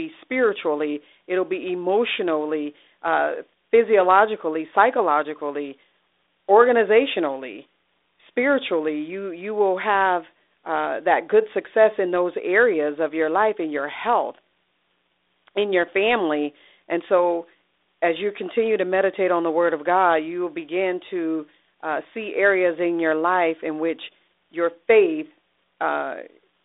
spiritually, it'll be emotionally, uh, physiologically, psychologically, organizationally, spiritually. You you will have uh, that good success in those areas of your life, in your health, in your family, and so as you continue to meditate on the Word of God, you will begin to uh, see areas in your life in which your faith uh,